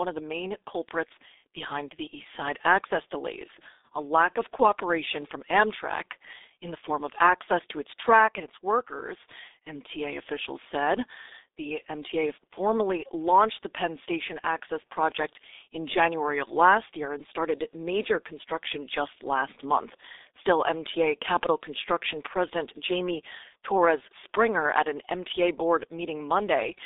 of the main culprits behind the East Side access delays a lack of cooperation from Amtrak in the form of access to its track and its workers, MTA officials said. The MTA formally launched the Penn Station Access Project in January of last year and started major construction just last month. Still, MTA Capital Construction President Jamie Torres Springer at an MTA board meeting Monday